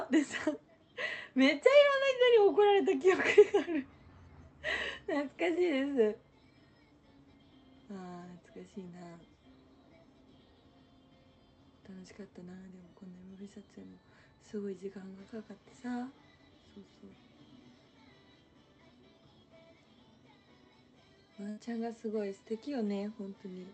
ってさめっちゃいろんな人に怒られた記憶がある懐かしいですああ懐かしいな楽しかったなでもこな MV 撮影もすごい時間がかかってさそうそうまー、あ、ちゃんがすごい素敵よね本当に